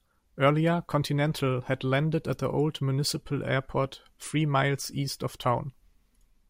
Earlier, Continental had landed at the old municipal airport three miles east of town.